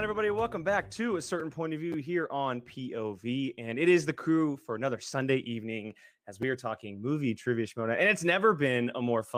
everybody? Welcome back to a certain point of view here on POV, and it is the crew for another Sunday evening as we are talking movie trivia schmoedown. And it's never been a more fun